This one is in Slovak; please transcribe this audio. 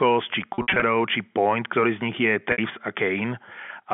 či Kučerov, či Point, ktorý z nich je Taves a Kane, ale